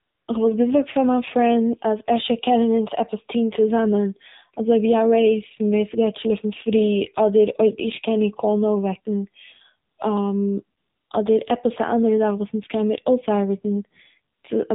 איך וואלט געזאגט פאר מיין פרענד אז אפשר קענען אונז עפעס טון צוזאמען אזוי וואו א רעיס פון ווער ס'גייט שלאפן פרי אדער אויב איך קען איר קעלן אויפוועקן אדער עפעס א אנדערע זאך וואס אונז קענמיר אויסארבעטן צו-